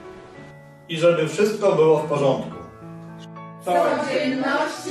i żeby wszystko było w porządku. Codzienności